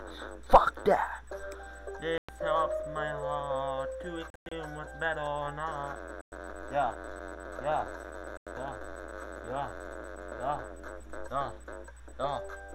Fuck that. This helps my heart to assume what's better or not. Yeah. Yeah. Yeah. Yeah. Yeah. Yeah.